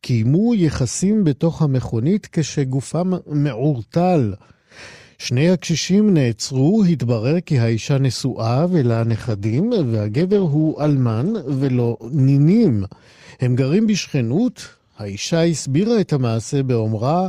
קיימו יחסים בתוך המכונית כשגופם מעורטל. שני הקשישים נעצרו, התברר כי האישה נשואה ולה נכדים, והגבר הוא אלמן ולא נינים. הם גרים בשכנות, האישה הסבירה את המעשה באומרה,